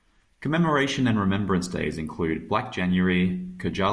Commemoration and remembrance days include Black January, Khojaly